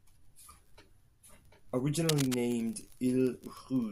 Originally named "Ile Rouge"